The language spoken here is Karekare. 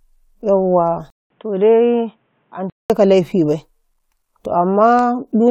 ance dai ka aibu bai bai malaine